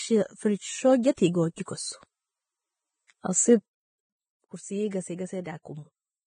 fershoja tigojikoso asi korsi gasi gasi dakomo